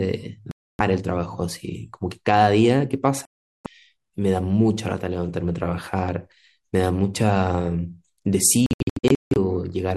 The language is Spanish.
dejar el trabajo así. Como que cada día que pasa me da mucha lata levantarme a trabajar, me da mucha mm, desidia y tedio llegar